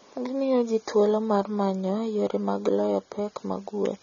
Gimiyo ji thuolo mar manyo yore mag loyo pek mag wuoth.